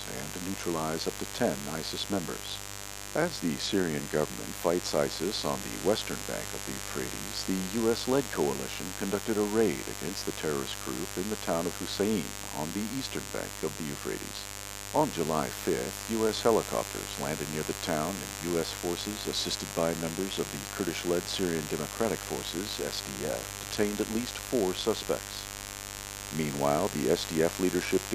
and neutralize up to 10 ISIS members. As the Syrian government fights ISIS on the western bank of the Euphrates, the U.S.-led coalition conducted a raid against the terrorist group in the town of Hussein on the eastern bank of the Euphrates. On July 5th, U.S. helicopters landed near the town, and U.S. forces, assisted by members of the Kurdish led Syrian Democratic Forces, SDF, detained at least four suspects. Meanwhile, the SDF leadership